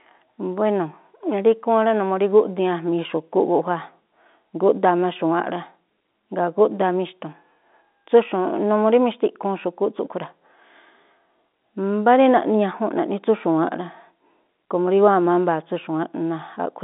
Buéno̱, rí ikhúú rá, numuu rí gúꞌdii a̱jmi̱i xu̱kúꞌ guꞌjuá, gúꞌdaa má xu̱wáánꞌ rá, jngáa̱ gúꞌdaa míxtu̱u̱n. Tsú, numuu rí mixtiꞌkhuun xu̱kúꞌ tsúꞌkhui̱ rá, mbá rí naꞌ ñajunꞌ naꞌni tsú xu̱wáánꞌ rá, komo rí wáa̱ má mbaa̱ tsú xu̱wáánꞌ, na a̱ꞌkhui̱